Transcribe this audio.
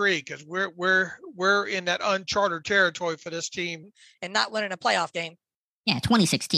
agree because we're we're we're in that uncharted territory for this team and not winning a playoff game. Yeah, 2016.